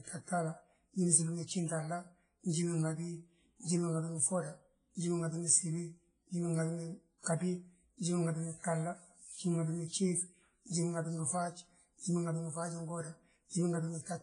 njimin habi ngi gjiif, njimin habi ngi faaj, njimin habi ngi faajingooda, njimin habi ngi